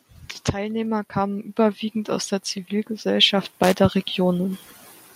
Die Teilnehmer kamen überwiegend aus der Zivilgesellschaft beider Regionen.